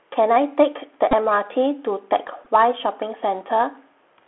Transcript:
Can I Take The M R T to Teck Whye Shopping Centre